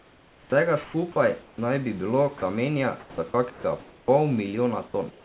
Vsega skupaj naj bi bilo kamenja za kakega pol milijona ton.